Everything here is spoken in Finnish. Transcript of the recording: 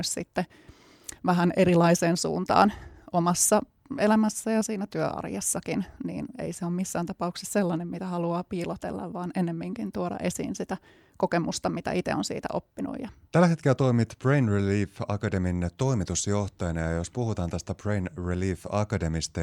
sitten vähän erilaiseen suuntaan omassa elämässä ja siinä työarjessakin, niin ei se ole missään tapauksessa sellainen, mitä haluaa piilotella, vaan ennemminkin tuoda esiin sitä kokemusta, mitä itse on siitä oppinut. Ja. Tällä hetkellä toimit Brain Relief Academy:n toimitusjohtajana ja jos puhutaan tästä Brain Relief Academista